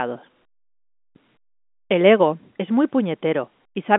El ego es muy puñetero y sabe